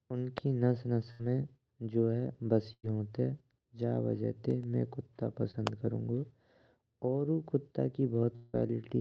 है इनकी नस नस में बसी हॉनतए। जा वजह ते मैं कुत्ता पसंद करुन्गो और कुत्ता की बहुत क्वालिटी